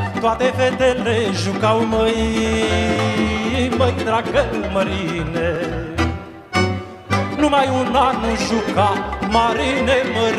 toate fetele jucau măi, măi, dragă mărine. Numai un an nu juca, marine,